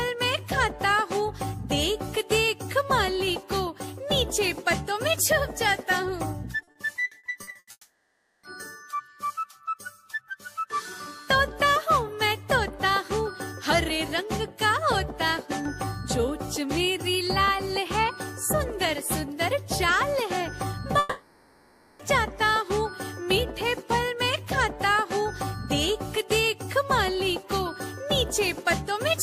में खाता हूँ देख देख माली को नीचे पत्तों में छुप जाता हूँ तोता हूँ मैं तोता हूँ हरे रंग का होता हूँ चोच मेरी सुंदर चाल है जाता हूँ मीठे फल में खाता हूँ देख देख माली को नीचे पत्तों में